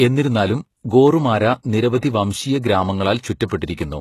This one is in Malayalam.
എന്നിരുന്നാലും, ഗോറുമാരാ നിരവധി വംശീയ ഗ്രാമങ്ങളാൽ ചുറ്റപ്പെട്ടിരിക്കുന്നു.